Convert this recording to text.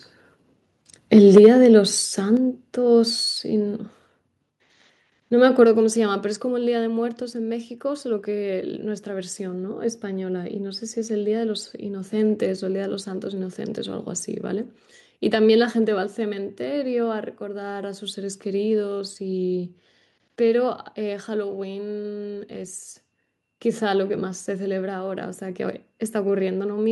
el día de los santos y no, no me acuerdo cómo se llama, pero es como el Día de Muertos en México, solo que el- nuestra versión, ¿no? Española. Y no sé si es el Día de los Inocentes o el Día de los Santos Inocentes o algo así, ¿vale? Y también la gente va al cementerio a recordar a sus seres queridos y pero eh, Halloween es quizá lo que más se celebra ahora, o sea que hoy está ocurriendo lo